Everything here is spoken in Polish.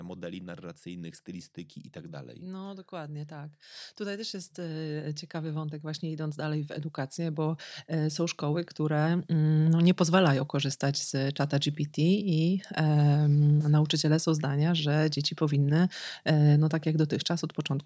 modeli narracyjnych, stylistyki i tak dalej. No, dokładnie, tak. Tutaj też jest y, ciekawy wątek, właśnie idąc dalej w edukację, bo y, są szkoły, które y, no, nie pozwalają korzystać z czata GPT i nauczyciele są zdania, że dzieci powinny, e, no tak jak dotychczas od początku,